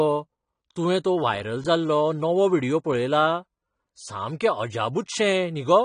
तुवें तो व्हायरल जाल्लो नवो व्हिडियो पळयला? सामकें अजापूच शें न्ही गो.